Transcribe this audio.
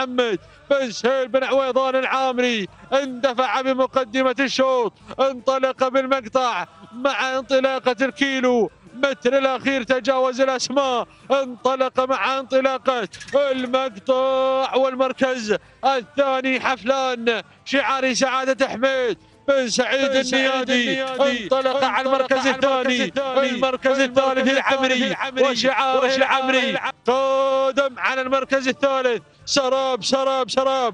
محمد بن سهيل بن عويضان العامري اندفع بمقدمة الشوط انطلق بالمقطع مع انطلاقة الكيلو متر الاخير تجاوز الاسماء انطلق مع انطلاقه المقطوع والمركز الثاني حفلان شعار سعاده حميد بن سعيد النيادي انطلق على المركز الثاني المركز الثالث العمري وشعاره العمري قادم على المركز الثالث سراب سراب سراب